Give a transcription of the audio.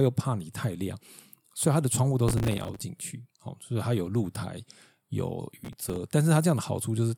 又怕你太亮，所以它的窗户都是内凹进去，哦，所以它有露台有雨遮，但是它这样的好处就是